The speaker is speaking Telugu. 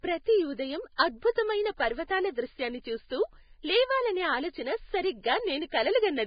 ప్రతి ఉదయం అద్భుతమైన పర్వతాల దృశ్యాన్ని చూస్తూ, లేవాలనే ఆలోచన సరిగ్గా నేను కలలుగన్నదే.